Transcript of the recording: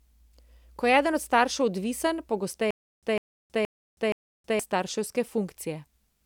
Ko je eden od staršev odvisen, pogosteje starševske funkcije.